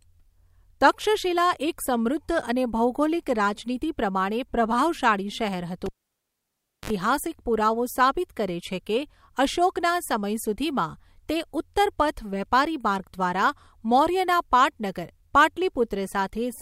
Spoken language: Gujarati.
તક્ષશિલા એક સમૃદ્ધ અને ભૌગોલિક રાજનીતિ પ્રમાણે પ્રભાવશાળી શહેર હતું ઐતિહાસિક પુરાવો સાબિત કરે છે કે અશોકના સમય સુધીમાં, તે ઉત્તરપથ વેપારી માર્ગ દ્વારા મૌર્યના પાટનગર પાટલિપુત્ર સાથે